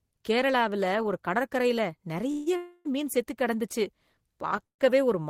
கேரளாவில ஒரு கடற்கரையில நெறைய மீன் செத்து கிடந்துச்சு, பாக்கவே ஒரு